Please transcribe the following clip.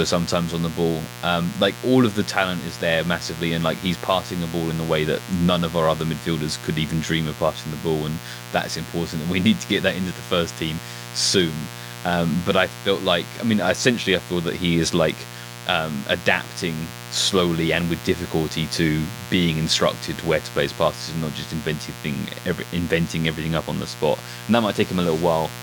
sometimes on the ball. Um, like all of the talent is there massively, and like he's passing a ball in the way that none of our other midfielders could even dream of passing the ball, and that's important. And we need to get that into the first team soon. Um, but I felt like, I mean, essentially, I feel that he is like um, adapting slowly and with difficulty to being instructed where to play his passes and not just inventing thing, every, inventing everything up on the spot. And that might take him a little while,